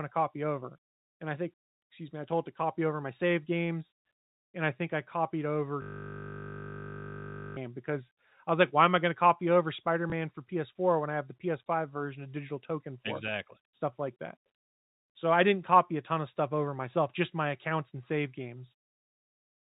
to copy over." And I think excuse me, I told it to copy over my save games. And I think I copied over game because I was like, why am I going to copy over Spider Man for PS4 when I have the PS5 version, of digital token for exactly it? stuff like that? So I didn't copy a ton of stuff over myself, just my accounts and save games.